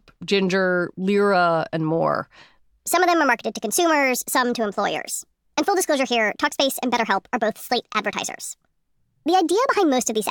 Ginger, Lyra, and more. Some of them are marketed to consumers, some to employers. And full disclosure here Talkspace and BetterHelp are both Slate advertisers. The idea behind most of these